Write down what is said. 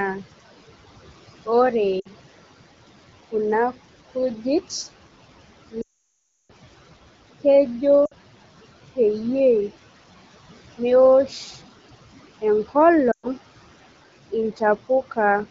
ore kuna kujit kejl peyie meosh enkolong intapuka